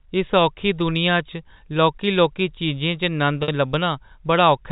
इस औखी दुनिया च लौह्की-लौह्की चीजें च नंद लब्भना बड़ा औखा